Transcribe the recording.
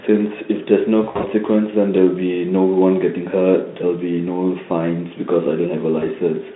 since if there's no consequence then there will be no one getting hurt there will be no fines because I don't have a license